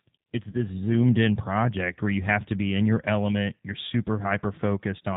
it's this zoomed in project where you have to be in your element, you're super hyper focused on